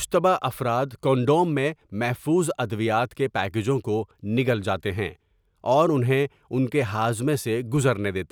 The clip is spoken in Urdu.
مشتبہ افراد کنڈوم میں محفوظ ادویات کے پیکجوں کو نگل جاتے ہیں اور انہیں ان کے ہاضمے سے گزرنے دیتے